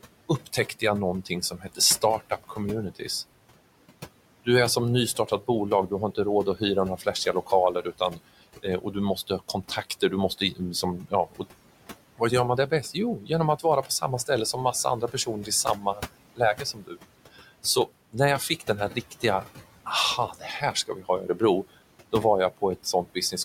upptäckte jag någonting som hette startup communities. Du är som nystartat bolag, du har inte råd att hyra några flashiga lokaler utan, eh, och du måste ha kontakter, du måste liksom, ja, och vad gör man det bäst? Jo, genom att vara på samma ställe som massa andra personer i samma läge som du. Så när jag fick den här riktiga, aha, det här ska vi ha i Örebro. Då var jag på ett sånt business